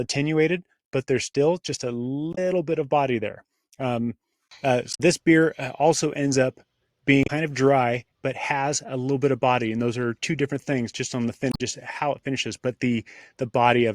attenuated, but there's still just a little bit of body there. Um, uh, this beer uh, also ends up being kind of dry but has a little bit of body and those are two different things just on the finish just how it finishes but the the body of